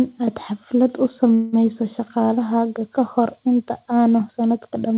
in aad xaflad u samayso shaqaalahaaga ka hor inta aanu sanadkan